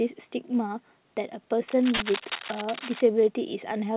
this stigma that a person with a disability is